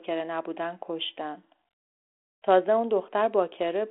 باکره نبودن کشتن. تازه اون دختر باکره بود.